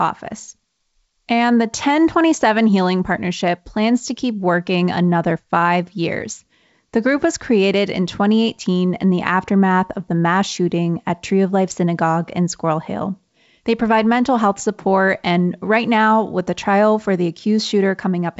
office. And the 1027 Healing Partnership plans to keep working another five years. The group was created in 2018 in the aftermath of the mass shooting at Tree of Life Synagogue in Squirrel Hill. They provide mental health support, and right now, with the trial for the accused shooter coming up